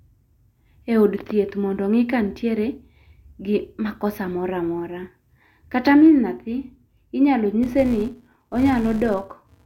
e od thieth mondo ong'i ka nitiere gi makosa moro amora kata min nyathi inyalo ng'ise ni onyalo dok